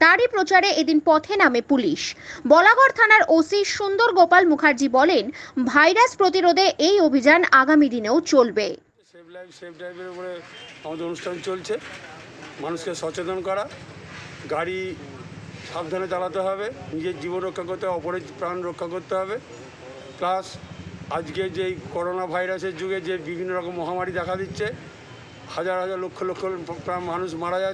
তারই প্রচারে এদিন পথে নামে পুলিশ বলাগড় থানার ওসি সুন্দর গোপাল মুখার্জী মুখার্জি বলেন ভাইরাস প্রতিরোধে এই অভিযান আগামী দিনেও চলবে সেভ সেভ উপরে আমাদের অনুষ্ঠান চলছে মানুষকে সচেতন করা গাড়ি সাবধানে চালাতে হবে নিজের জীবন রক্ষা করতে হবে অপরের প্রাণ রক্ষা করতে হবে প্লাস আজকে যে করোনা ভাইরাসের যুগে যে বিভিন্ন রকম মহামারী দেখা দিচ্ছে হাজার হাজার লক্ষ লক্ষ প্রাণ মানুষ মারা